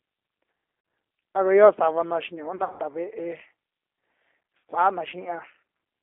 a ku yoo savana xinuuna nta ve'e sukuana xia,